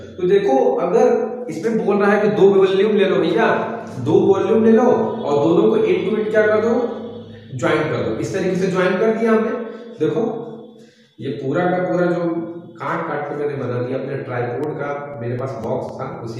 तो देखो अगर इसमें बोल रहा है कि दो वॉल्यूम ले लो भैया दो वॉल्यूम ले लो और दोनों को इंड टू इंड क्या कर दो ज्वाइंट कर दो इस तरीके से ज्वाइंट कर दिया हमने देखो ये पूरा का पूरा जो काट काट के मैंने बना दिया अपने ट्राईपोर्ड का मेरे पास बॉक्स था उसी